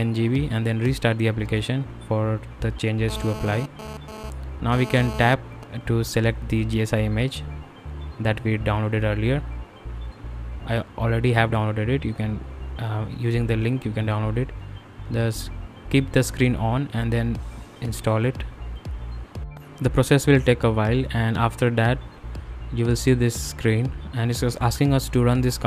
10 gb and then restart the application for the changes to apply now we can tap to select the gsi image that we downloaded earlier i already have downloaded it you can uh, using the link you can download it just keep the screen on and then install it the process will take a while and after that you will see this screen and it's just asking us to run this